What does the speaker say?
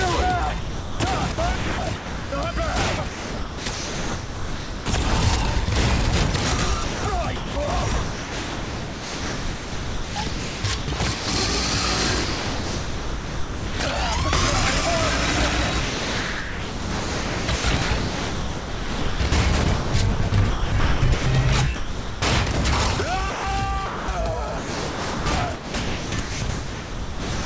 do